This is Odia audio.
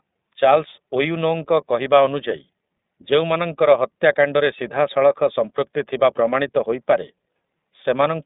ଚାର୍ଲ୍ସ ଓୱିନୋଙ୍କ କହିବା ଅନୁଯାୟୀ, ଯେଉଁମାନଙ୍କର ହତ୍ୟାକାଣ୍ଡରେ ସିଧାସଳଖ ସମ୍ପୃକ୍ତି ଥିବା ପ୍ରମାଣିତ ହୋଇପାରେ ସେମାନଙ୍କୁ